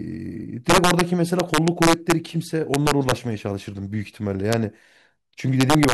direkt oradaki mesela kolluk kuvvetleri kimse onlara ulaşmaya çalışırdım büyük ihtimalle. Yani çünkü dediğim gibi